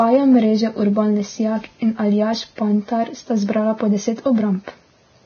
mreže Urban Lesjak in Aljaž Panjtar sta zbrala po deset obramb.